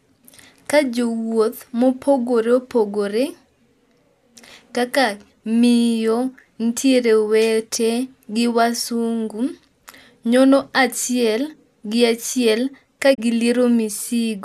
ka jowuoth mopogore opogore kaka miyo, nitiere owete gi wasungu, nyono achiel gi achiel kagiliero misigo.